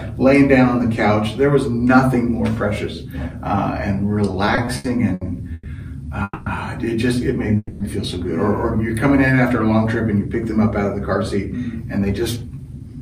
laying down on the couch. There was nothing more precious uh, and relaxing and uh, it just, it made me feel so good. Or, or, you're coming in after a long trip and you pick them up out of the car seat mm-hmm. and they just,